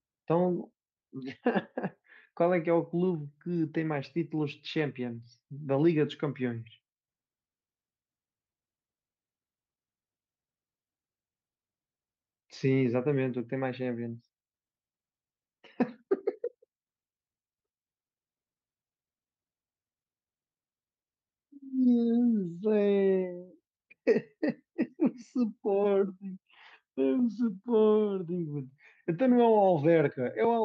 então, qual é que é o clube que tem mais títulos de Champions? Da Liga dos Campeões. Sim, exatamente, o que tem mais Champions. Yes, é. O Sporting. É o Sporting. Então não é o Alverca. É o